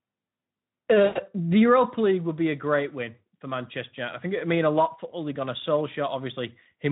Uh, the Europa League would be a great win for Manchester United. I think it would mean a lot for Ole Gunnar Solskjaer, obviously, him